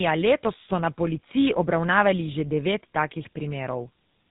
letos so na policiji obravnavali že devet takih primerov.